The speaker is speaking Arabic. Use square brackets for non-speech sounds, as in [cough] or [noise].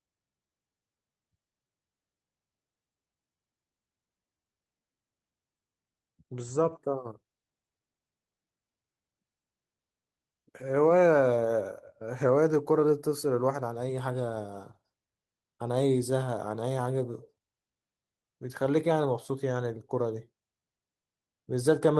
بالظبط آه. هوايه [laughs] هوايه الكوره دي بتفصل الواحد عن اي حاجه عن اي زهق عن اي حاجه ب- بتخليك يعني مبسوط يعني الكوره دي بالذات كمان